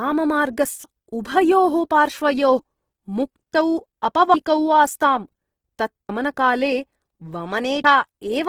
ग्राममार्गस्य उभयोः पार्श्वयोः मुक्तौ अपवाहिकौ आस्ताम्, तत्र गमनकाले वमनेच्छा एव